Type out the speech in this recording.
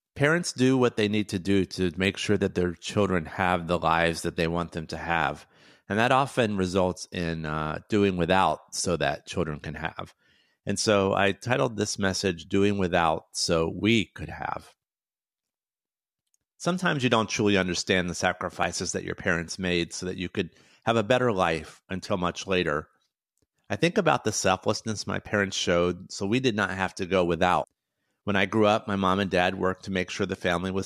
Parents do what they need to do to make sure that their children have the lives that they want them to have. And that often results in uh, doing without so that children can have. And so I titled this message, Doing Without So We Could Have. Sometimes you don't truly understand the sacrifices that your parents made so that you could have a better life until much later. I think about the selflessness my parents showed, so we did not have to go without. When I grew up, my mom and dad worked to make sure the family was